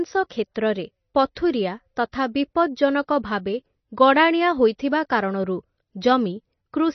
କ୍ଷେତ୍ରରେ ପଥୁରିଆ ତଥା ବିପଜ୍ଜନକଭାବେ ଗଡ଼ାଣିଆ ହୋଇଥିବା କାରଣରୁ ଜମି କୃଷି